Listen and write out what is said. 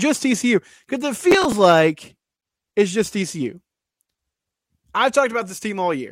just TCU? Because it feels like it's just TCU. I've talked about this team all year.